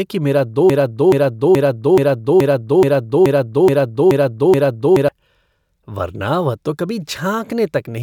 कि मेरा दोस्त वरना वह तो कभी झाँकने तक नहीं